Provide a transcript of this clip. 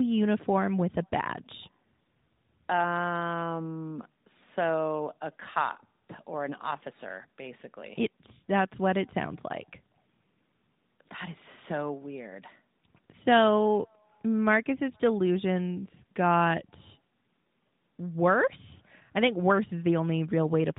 uniform with a badge. Um so a cop or an officer basically. It's that's what it sounds like. That is so weird. So Marcus's delusions got worse I think worse is the only real way to